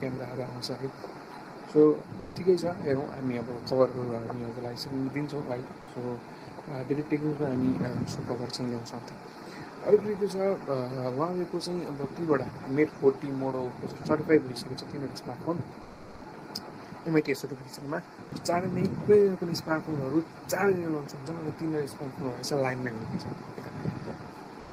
क्यामेराहरू आउँछ है सो ठिकै छ हेरौँ हामी अब खबरहरू हामीहरूलाई दिन्छौँ है सो धेरै टेक्निकमा हामी सुपर कभर चाहिँ ल्याउँछौँ अहिले त्यो छ उहाँहरूको चाहिँ अब तिनवटा मेट फोर्टी मोडलको सर्टिफाई भइसकेको छ तिनवटा स्मार्टफोन एमआइटी सर्टिफिकेसनमा चाँडै नै कुनै न कुनै स्मार्टफोनहरू चाँडै नै लन्च हुन्छ अनि तिनवटा स्मार्टफोनहरू चाहिँ लाइनमेन हुनुहुन्छ